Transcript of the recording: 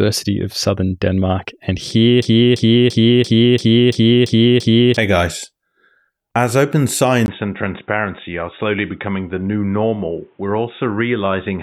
University of Southern Denmark. And here Hey guys, as open science and transparency are slowly becoming the new normal, we're also realizing